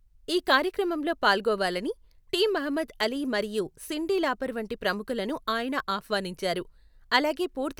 ఈ కార్యక్రమంలో పాల్గోవాలని టి మహ్మద్ అలీ మరియు సిండి లాపర్ వంటి ప్రముఖులను ఆయన ఆహ్వానించారు, అలాగే పూర్తి